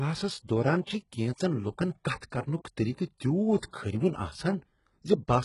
Classes دوران چھ کینژن لوکن کتھ کرنک طریقہٕ تیوٗت کھرٕوُن آسان۔ زِ باسان